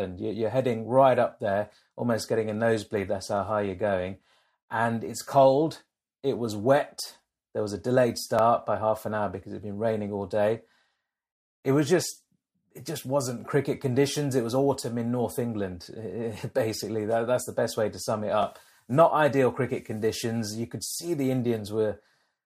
You're, you're heading right up there, almost getting a nosebleed. That's how high you're going. And it's cold. It was wet. There was a delayed start by half an hour because it'd been raining all day. It was just it just wasn't cricket conditions. It was autumn in North England, basically. That, that's the best way to sum it up. Not ideal cricket conditions. You could see the Indians were